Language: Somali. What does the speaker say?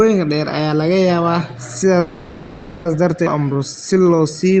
dheeri ah ayaa laga yaabaa, sidaas darteed, amro si loo sii